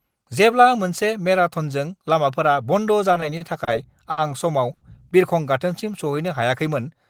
जेब्ला मोनसे मेराथनजों लामाफोरा बन्द जानायनि थाखाय आं समाव बिरखं गाथोनसिम सौहैनो हायाखैमोन,